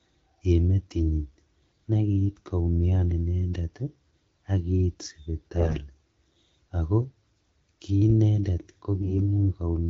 en metinyin, nekiit koumian inendet ak kiit sipitali ako kiinendet kokiimuch koumian